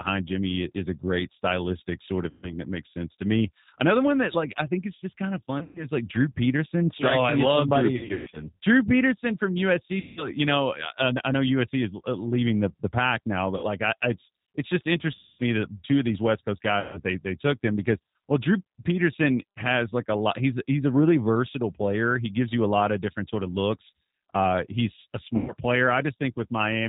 behind Jimmy is a great stylistic sort of that makes sense to me. Another one that like I think is just kind of funny is like Drew Peterson strikes oh, I love somebody. Drew Peterson. Drew Peterson from USC. you know I, I know USC is uh, leaving the the pack now, but like I, it's it's just interesting me that two of these West Coast guys that they they took them because well Drew Peterson has like a lot he's he's a really versatile player. He gives you a lot of different sort of looks. Uh, he's a smart player. I just think with Miami,